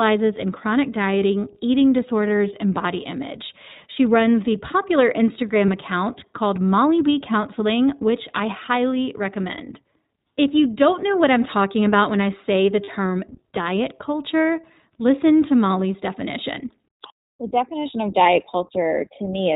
in chronic dieting, eating disorders, and body image. She runs the popular Instagram account called Molly B Counseling, which I highly recommend. If you don't know what I'm talking about when I say the term diet culture, listen to Molly's definition the definition of diet culture to me